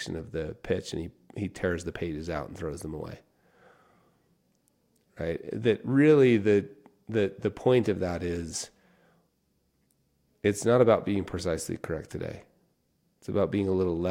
of the pitch and he he tears the pages out and throws them away. Right. That really the the the point of that is it's not about being precisely correct today. It's about being a little